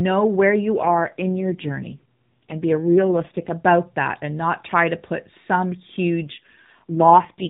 know where you are in your journey and be realistic about that and not try to put some huge, lofty